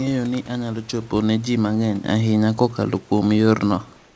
ng'eyo ni anyalo chopo ne ji mang'eny ahinya kokalo kuom yorno.